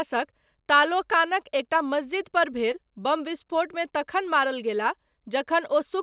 तालोकानक, एकटा मस्जिदपर भेल बम विस्फोटमे तखन मारल गेलाह, जखन ओ